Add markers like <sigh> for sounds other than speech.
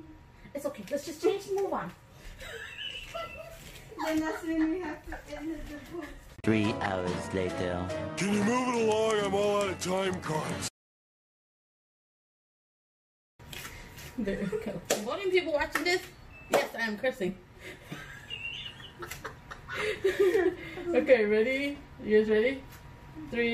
It's okay. Let's just change and move on. then that's when we have to end the book. Three hours later. Can you move it along? I'm all out of time cards. There we go. Morning, people watching this. Yes, I am cursing. <laughs> okay, ready? You guys ready?